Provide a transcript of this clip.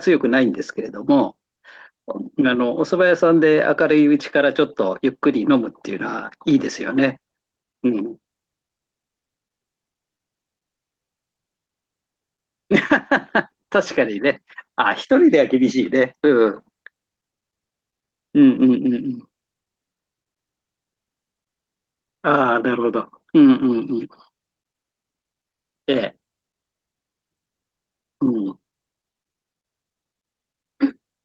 強くないんですけれども、あの、お蕎麦屋さんで明るいうちからちょっとゆっくり飲むっていうのはいいですよね。うん。確かにね。あ、一人では厳しいね。うん。うんうんうんうん。ああ、なるほど。うんうんうん。ええ。うん。